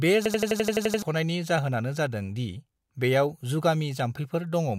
बे सायख'नायनि जाहोनानो जादों दि बेयाव जुगामि जाम्फैफोर